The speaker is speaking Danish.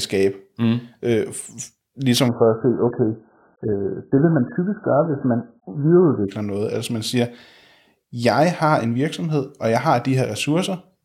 skabe? Mm. Øh, ligesom for at se, okay, øh, det vil man typisk gøre, hvis man videreudvikler noget, altså man siger, jeg har en virksomhed, og jeg har de her ressourcer,